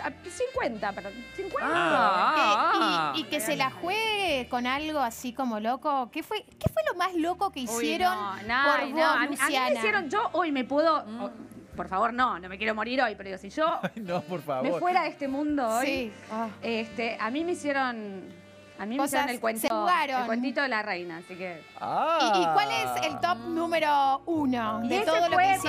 50, perdón 50. y, que se la juegue con algo así como loco. ¿Qué fue, qué fue lo más loco que hicieron Uy, no, no, por no. a, mí, me hicieron, yo hoy me puedo... Mm. Oh, por favor, no, no me quiero morir hoy, pero digo, si yo no, por favor. me fuera de este mundo hoy, sí. este, a mí me hicieron a mí me hicieron el cuentito, jugaron. el cuentito de la reina, así que. Ah. ¿Y, ¿Y, top número uno de todo lo que